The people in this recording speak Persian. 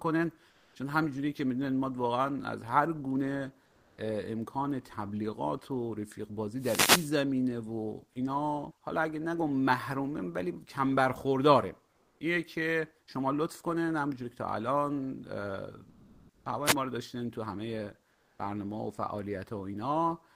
بکنن چون همینجوری که میدونن ما واقعا از هر گونه امکان تبلیغات و رفیق بازی در این زمینه و اینا حالا اگه نگم محرومم ولی کم برخورداره اینه که شما لطف کنین همونجوری که تا الان هوای ما رو داشتین تو همه برنامه و فعالیت و اینا